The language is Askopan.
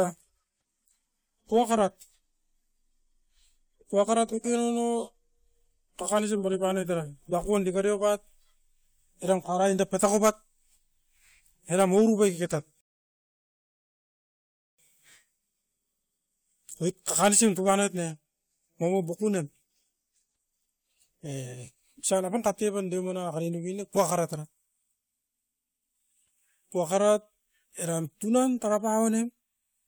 ta tua karat. Tu akarat uti nano tua karisim borip panoit era, duakon dikari oupat eran kuarain da petauvat eram ourube kiketat, oit kakarisim tu panoit ne maua bokunem. E osau na pun takepan deuman na akari nuvin ne kua kara tara, kua karaut eram tunan tana pau ounim,